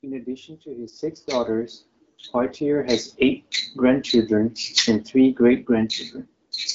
In addition to his six daughters, Poitier has eight grandchildren and three great-grandchildren.